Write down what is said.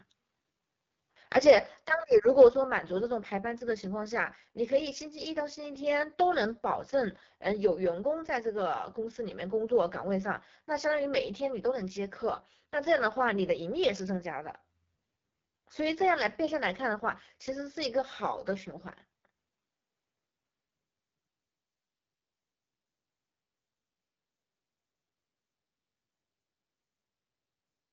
而且，当你如果说满足这种排班制的情况下，你可以星期一到星期天都能保证，嗯，有员工在这个公司里面工作岗位上，那相当于每一天你都能接客，那这样的话，你的盈利也是增加的。所以这样来变相来看的话，其实是一个好的循环。